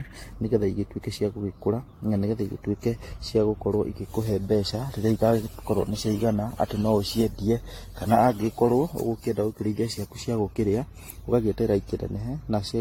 nĩ getha igĩtuĩke cia gũgĩkũra na getha ituĩke ciagũkorwo igĩkũhe mbeca rirĩa igagĩkorwo atĩ nĩ ciaigana ataĩ no ũciendie kana angĩgĩkorwo ũgũkĩenda gũkĩrĩithia ciaku ciagũkĩrĩa, ũgagĩeterera ikinenehe na cia